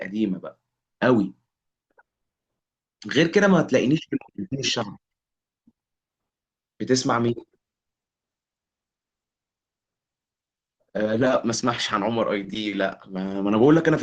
القديمه بقى قوي غير كده ما هتلاقينيش في المغنيين الشعبي بتسمع مين آه لا ما اسمعش عن عمر اي دي لا ما, ما انا بقول لك انا في